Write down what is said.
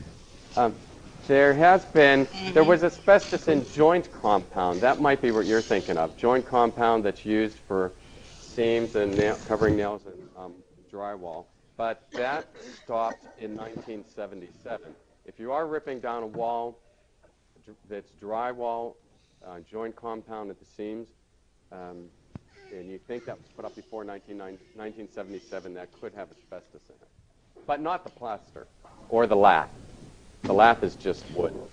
Um, there has been, there was asbestos in joint compound. That might be what you're thinking of. Joint compound that's used for seams and covering nails and um, drywall. But that stopped in 1977. If you are ripping down a wall that's drywall, uh, joint compound at the seams, um, and you think that was put up before 1977, that could have asbestos in it. But not the plaster or the lath. The lath is just wood.